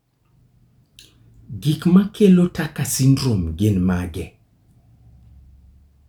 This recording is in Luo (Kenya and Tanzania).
Gik makelo Tucker syndrome gin mage?